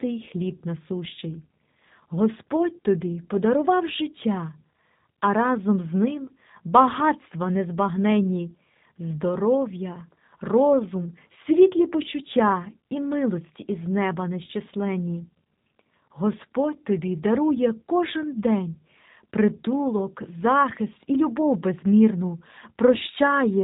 хліб насущий. Господь тобі подарував життя, а разом з ним багатства незбагнені, здоров'я, розум, світлі почуття і милості із неба нещасленні. Господь тобі дарує кожен день притулок, захист і любов безмірну, прощає,